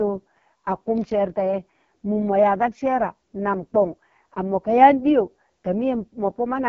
ɗiyo ak kum seer te mu mo yadak seera nam kon, nam mo ka yaan ɗiyo ga miyem mo pọ mana